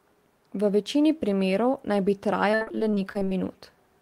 V večini primerov naj bi trajal le nekaj minut.